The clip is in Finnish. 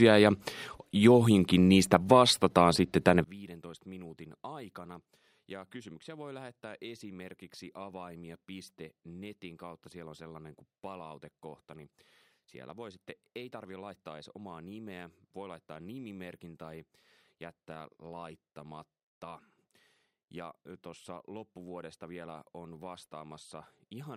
ja joihinkin niistä vastataan sitten tänne 15 minuutin aikana. Ja kysymyksiä voi lähettää esimerkiksi avaimia.netin kautta. Siellä on sellainen kuin palautekohta, niin siellä voi sitten, ei tarvitse laittaa edes omaa nimeä, voi laittaa nimimerkin tai jättää laittamatta. Ja tuossa loppuvuodesta vielä on vastaamassa, ihan